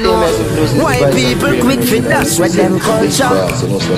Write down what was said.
know. Why people quit fit that's with them culture?